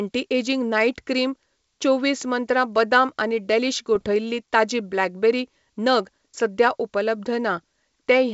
anti ageing night cream, चोवीस मंत्रा बदाम आनी डॅलीश गोठयल्लीं ताजीं ब्लॅकबेरी नग सद्या उपलब्ध ना, तें